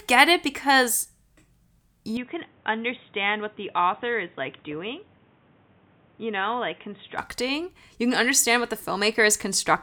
get it because you can understand what the author is like doing. You know, like constructing. You can understand what the filmmaker is